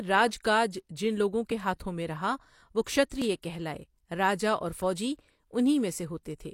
راج کاج جن لوگوں کے ہاتھوں میں رہا وہ چھترے کہلائے راجا اور فوجی انہی میں سے ہوتے تھے ۔